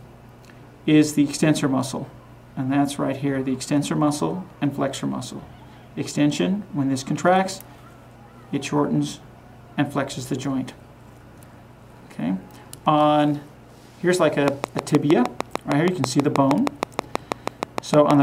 is the extensor muscle. And that's right here, the extensor muscle and flexor muscle. Extension, when this contracts, it shortens and flexes the joint. Okay, on here's like a, a tibia right here. You can see the bone. So on the